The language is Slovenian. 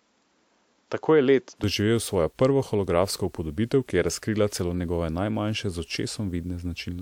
Tako je led doživel svojo prvo holografsko upodobitev, ki je razkrila celo njegove najmanjše z očesom vidne značilnosti.